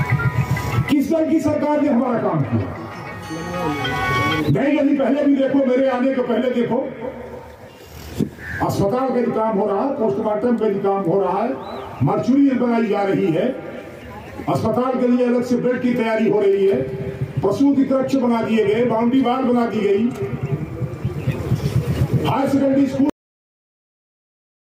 किस दल की सरकार ने हमारा काम किया नहीं यदि पहले भी देखो मेरे आने के पहले देखो अस्पताल का काम हो रहा है पोस्टमार्टम का भी काम हो रहा है मर्चुरी बनाई जा रही है अस्पताल के लिए अलग से बेड की तैयारी हो रही है पशु अतिक्रक्ष बना दिए गए बाउंड्री वार बना दी गई हायर सेकेंडरी स्कूल